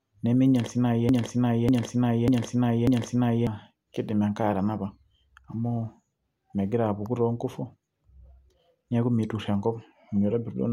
neminyial sii naaji kidim enkare atanapa amu megira apuku toonkufu niaku meturr enkop mitobirr duo